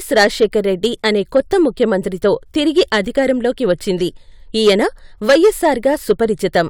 Yes Rajasekhara Reddy అనే కొత్త ముఖ్యమంత్రితో తిరిగి అధికారంలోకి వచ్చింది, ఈయన వై ఎస్ ఆర్ గా సుపరిచితం.